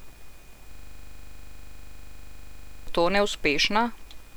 zato neuspešna?